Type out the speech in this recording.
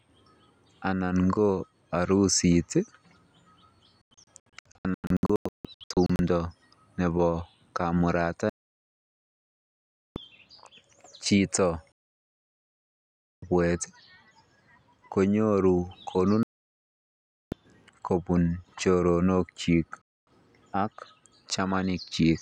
anan ko arusit anan ko tumndo nebo kamuratanet, chito sabwet konyoru konunoik kobun choronokyik ak chamanikyik,